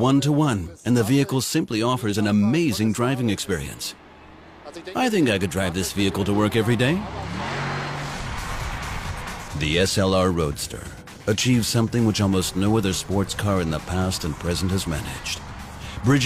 one to one, and the vehicle simply offers an amazing driving experience. I think I could drive this vehicle to work every day. The SLR Roadster achieve something which almost no other sports car in the past and present has managed, bridging